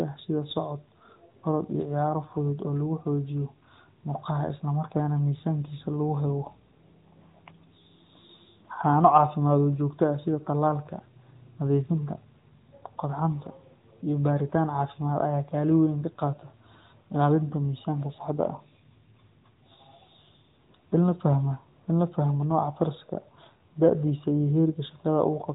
ah sida socod, orod iyo ciyaaro fudud oo lagu xoojiyo murqaha isla markaana miisaankiisa lagu hago. Xannaano caafimaad oo joogto ah sida tallaalka, nadiifinta qodxanta iyo baaritaan caafimaad ayaa kaalin weyn ka qaata ilaalinta miisaankiisa saxda ah. In la fahmo nooca faraska, da'diisa, iyo heerka shaqada uu